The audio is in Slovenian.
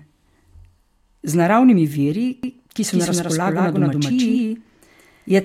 z naravnimi viri, ki so na razpolago na domačiji, je